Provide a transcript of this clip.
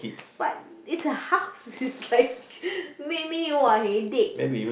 but it's a house it's like make me you were headache